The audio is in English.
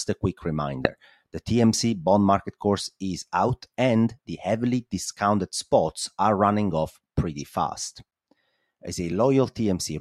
a quick reminder the TMC bond market course is out, and the heavily discounted spots are running off pretty fast. As a loyal TMC